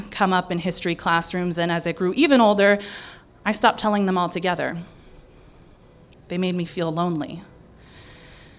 come up in history classrooms, and as I grew even older, I stopped telling them altogether. They made me feel lonely.